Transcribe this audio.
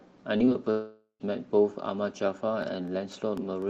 I knew A Person Met Both Ahmad Jaafar and Lancelot Maurice